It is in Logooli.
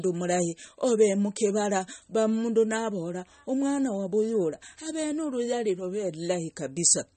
mrahi, ove mkivara umundu navora umwana wavuyura a enuruyari ilahi kabisa